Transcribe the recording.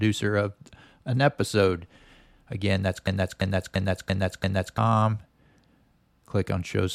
producer of an episode. Again, that's Click on show